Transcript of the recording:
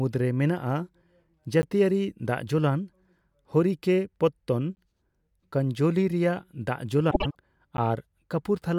ᱢᱩᱫᱽᱨᱮ ᱢᱮᱱᱟᱜᱼᱟ ᱡᱟᱹᱛᱤᱭᱟᱹᱨᱤ ᱫᱟᱜᱡᱚᱞᱟᱝ ᱦᱚᱨᱤᱼᱠᱮᱼᱯᱚᱛᱛᱚᱱ, ᱠᱟᱱᱡᱚᱞᱤ ᱨᱮᱭᱟᱜ ᱫᱟᱜᱡᱚᱞᱟᱝ ᱟᱨ ᱠᱟᱯᱩᱨᱛᱷᱟᱞᱟ